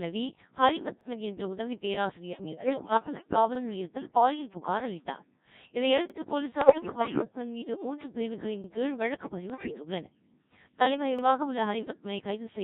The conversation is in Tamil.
மாணவி ஹரிபத்மன் என்ற உதவி பேராசிரியர் மீது மகளிர் காவல் நிலையத்தில் பாலியல் புகார் அளித்தார் இதையடுத்து போலீசார் ஹரிபத்மன் மீது மூன்று பிரிவுகளின் கீழ் வழக்கு பதிவு செய்துள்ளனர் தலைமறைவாக உள்ள ஹரிபத்மனை கைது